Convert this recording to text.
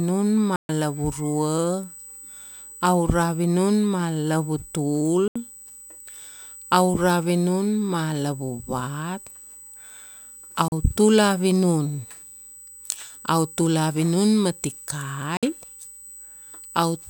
vinun ma lavurua, aura vinun ma lavutul, aura vinun ma lavuvat, autula vinun. Autula vinun ma tikai,